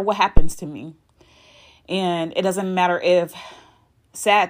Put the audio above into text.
what happens to me. And it doesn't matter if sad